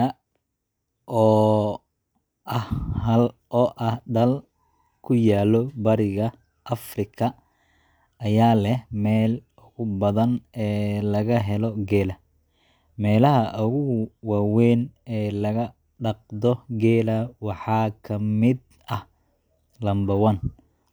oo ah dal ku yaal Bariga Afrika, ayaa leh meelaha ugu badan ee laga helo geela. Meelaha ugu waaweyn ee lagu dhaqdo geela waxaa ka mid ah: